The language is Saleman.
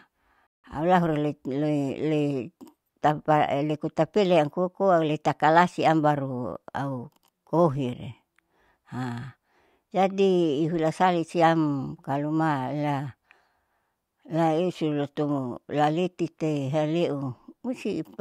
aula huraleki iloi le tapa lekutapele amkoa letakalasiam baru au koire. jadi ihula sali siam kalo mala laeusu loto laletite ihaluu musti